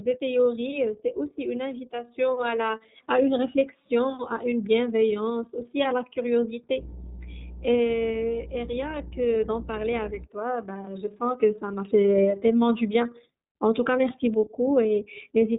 des théories, euh, c'est aussi une invitation à la, à une réflexion, à une bienveillance, aussi à la curiosité. Et, et rien que d'en parler avec toi, bah, je sens que ça m'a fait tellement du bien. En tout cas, merci beaucoup et n'hésite